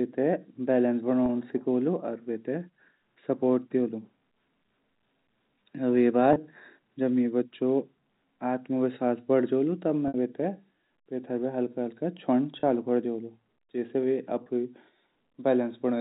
वेते बैलेंस बडोद सीखोलू अर वेते सपोर्ट दयोलू अर वेगा बाद जब मेरा बच्चो आत्मविश्वास बढ़ जोलु तब मैं वेते पेंथर बे हल्काहल्का छोंड चालू कर दयोलू जैसे उ अप्रु बैलेंस बड़े